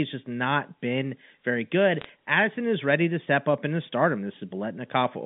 just not been very good. Addison is ready to step up into stardom. This is Biletnikoff